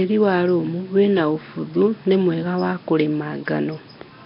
Tĩri wa lũmu wĩna ũbuthu nĩmwega wa kũrĩma ngano.